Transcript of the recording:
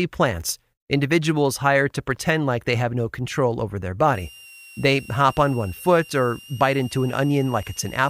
be plants, individuals hired to pretend like they have no control over their body. They hop on one foot or bite into an onion like it's an